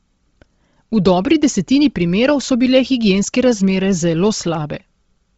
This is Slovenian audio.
V dobri desetini primerov so bile higienske razmere zelo slabe.